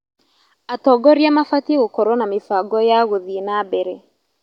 Atongoria mabatiĩ gũkorwo na mĩbango ya gũthiĩ na mbere.